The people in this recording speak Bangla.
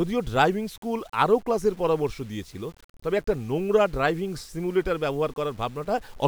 যদিও ড্রাইভিং স্কুল আরও ক্লাসের পরামর্শ দিয়েছিল, তবে একটা নোংরা ড্রাইভিং সিমুলেটর ব্যবহার করার ভাবনাটা